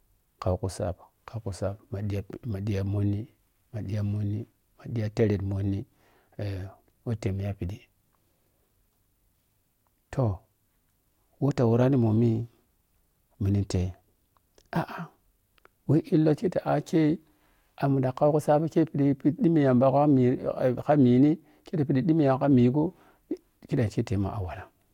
kaw ku saap kaw ku saap ma ɗi maɗiya mhonni ma ɗiya monni ma ɗiya tehreɗ monni eh we temmi ya phiɗi toh wo ta woran momi miniteh a a we illotitaa kei a muna kaw ku saap kefidi ɗimmi yyamba kama mini eh ke kamini phiɗɗi ɗhimmi tamba ka mini kiɗa ke temua a walla.